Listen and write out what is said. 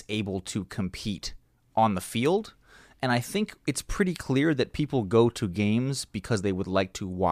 able to compete on the field. And I think it's pretty clear that people go to games because they would like to watch